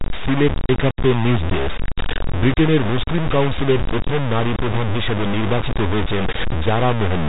Sylhet Ekattor news desk, ব্রিটেনের মুসলিম কাউন্সিলের প্রথম নারী প্রধান হিসেবে নির্বাচিত হয়েছেন জারা মোহম্মদ